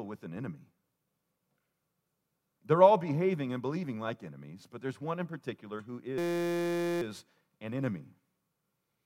with an enemy. They're all behaving and believing like enemies, but there's one in particular who is an enemy.